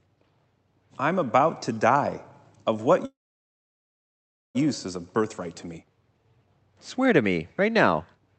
I'm about to die. Of what use is a birthright to me? Swear to me, right now.